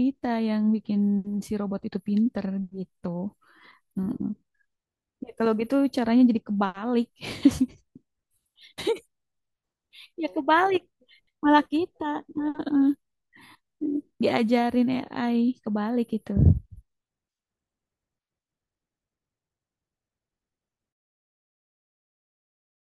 kita yang bikin si robot itu pinter gitu. mm Ya, kalau gitu caranya jadi kebalik. Ya kebalik, malah kita mm, diajarin AI kebalik gitu.